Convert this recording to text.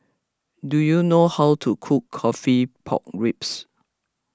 do you know how to cook Coffee Pork Ribs